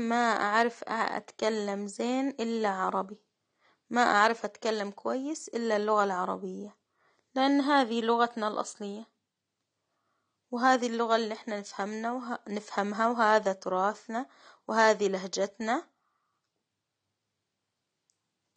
ما أعرف أ- أتكلم زين إلا عربي، ما أعرف أتكلم كويس إلا اللغة العربية، لإن هذي لغتنا الأصلية، وهذي اللغة اللي إحنا نفهمنا ونفهمها وهذا تراثنا، وهذي لهجتنا،